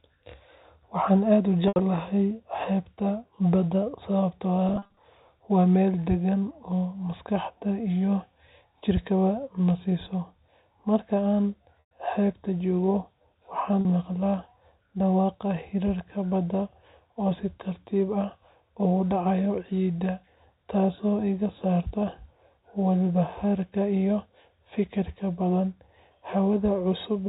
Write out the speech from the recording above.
Waxaan aad u jecelahay xeebta badda sababtoo ah waa meel deggan oo maskaxda iyo jidhkaba nasiso. Marka aan xeebta joogo, waxaan maqlaa dhawaaqa hirarka badda oo si tartiib ah ugu dhacaya ciidda, taasoo iga saarta walbahaarka iyo fikirka badan. Hawada cusbada